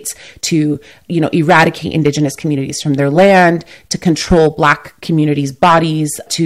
to, you know, eradicate indigenous communities from their land, to control black communities' bodies,